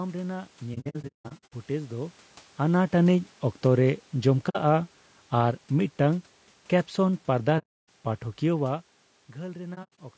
ᱨᱮᱱᱟᱜ ᱧᱮᱱᱮᱞ ᱨᱮᱱᱟᱜ ᱯᱷᱩᱴᱮᱡᱽ ᱫᱚ ᱟᱱᱟᱴ ᱟᱹᱱᱤᱡ ᱚᱠᱛᱚᱨᱮ ᱡᱚᱢᱠᱟᱜᱼᱟ, ᱟᱨ ᱢᱤᱫᱴᱟᱝ ᱠᱮᱯᱥᱚᱱ ᱯᱚᱨᱫᱟᱨᱮ ᱯᱟᱴᱷᱠᱤᱭᱟᱣᱟᱜ ᱜᱷᱟᱹᱞ ᱨᱮᱱᱟᱜ